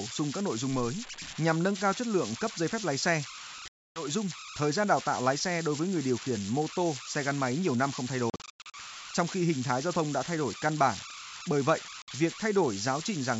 sung các nội dung mới nhằm nâng cao chất lượng cấp giấy phép lái xe dung, thời gian đào tạo lái xe đối với người điều khiển mô tô, xe gắn máy nhiều năm không thay đổi. Trong khi hình thái giao thông đã thay đổi căn bản, bởi vậy, việc thay đổi giáo trình giảng